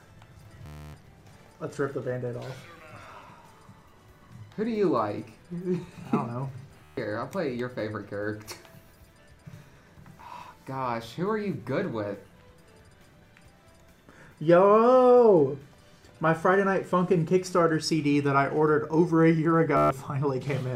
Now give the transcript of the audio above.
Let's rip the band-aid off. Who do you like? I don't know. Here, I'll play your favorite character. Gosh, who are you good with? Yo! My Friday Night Funkin' Kickstarter CD that I ordered over a year ago finally came